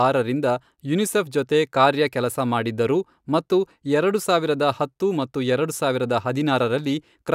ಆರರಿಂದ ಯುನಿಸೆಫ್ ಜೊತೆ ಕಾರ್ಯ ಕೆಲಸ ಮಾಡಿದ್ದರು ಮತ್ತು ಎರಡು ಸಾವಿರದ ಹತ್ತು ಮತ್ತು ಎರಡು ಸಾವಿರದ ಹದಿನಾರರಲ್ಲಿ